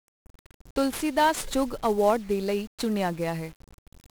ਤੁਲਸੀ Das Chugh award ਦੇ ਲਈ ਚੁਣਿਆ ਗਿਆ ਹੈ।